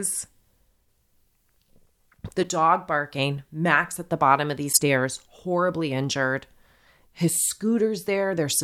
the dog barking, Max at the bottom of these stairs, horribly injured. His scooter's there. There's some